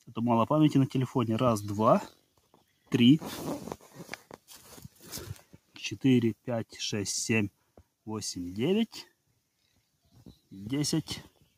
Это мало памяти на телефоне. Раз, два, три, четыре, пять, шесть, семь. 8, 9, 10,